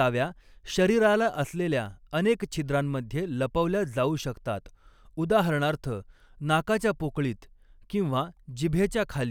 चाव्या शरीराला असलेल्या अनेक छिद्रांमध्ये लपवल्या जाऊ शकतात, उदाहरणार्थ नाकाच्या पोकळीत किंवा जिभेच्या खाली.